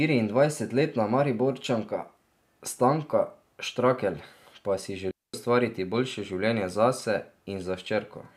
Štiriindvajsetletna Mariborčanka Stanka Štrakelj pa si želi ustvariti boljše življenje zase in za hčerko.